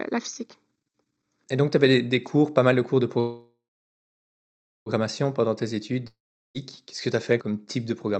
la physique. Et donc, tu avais des cours, pas mal de cours de programmation pendant tes études physique. Qu'est-ce que tu as fait comme type de